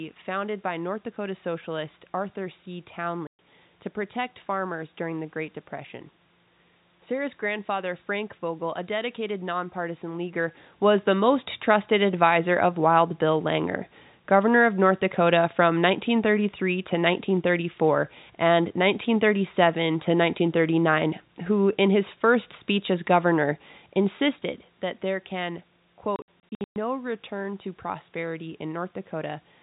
founded by North Dakota socialist Arthur C. Townley to protect farmers during the Great Depression. Sarah's grandfather, Frank Vogel, a dedicated nonpartisan leaguer, was the most trusted advisor of Wild Bill Langer, governor of North Dakota from 1933 to 1934 and 1937 to 1939, who, in his first speech as governor, insisted that there can, quote, be no return to prosperity in North Dakota